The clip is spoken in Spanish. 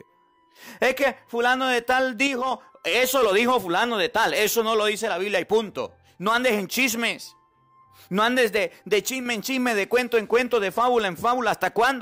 Es que fulano de tal dijo, eso lo dijo fulano de tal, eso no lo dice la Biblia y punto. No andes en chismes. No andes de, chisme en chisme, de cuento en cuento, de fábula en fábula. ¿Hasta cuándo?